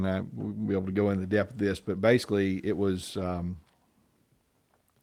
I will be able to go into the depth of this, but basically, it was um,